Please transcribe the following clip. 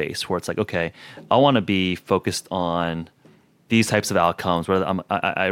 space where it's like, okay, I want to be focused on these types of outcomes where I'm, I, I